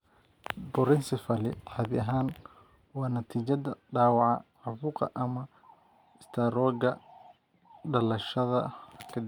Porencephaly caadi ahaan waa natiijada dhaawaca caabuqa ama istaroogga dhalashada ka